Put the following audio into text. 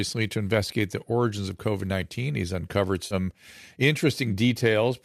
recently to investigate the origins of COVID 19. He's uncovered some interesting details,